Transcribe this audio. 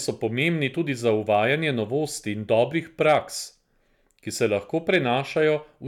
so pomembni tudi za uvajanje novosti in dobrih praks, ki se lahko prenašajo